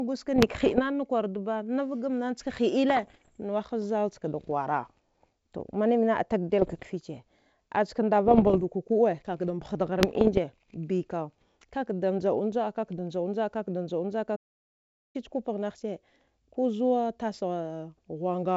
guske nik hi'e na na ne kuwarwde ba neva gamnana chka hi de az zal chka da kuwara mimmine a tege del ka kde che aska ndava a mbal du ka ku'e a mbah degher kamie nje bi ka kaka njadu nja da kaka da njadu njada che kupe ghenaghe che, ku zuwa tas ghuw nga